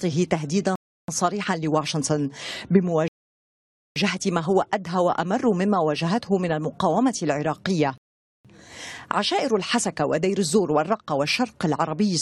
تهديدا صريحا لواشنطن بمواجهة ما هو أدهى وأمر مما واجهته من المقاومة العراقية عشائر الحسكة ودير الزور والرقة والشرق العربي